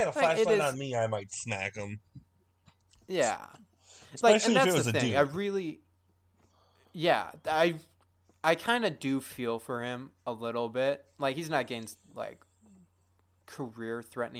had a flashlight on me, I might smack them. Yeah, like, Especially and that's the thing. Dude. I really, yeah, I, I kind of do feel for him a little bit. Like he's not getting like career-threatening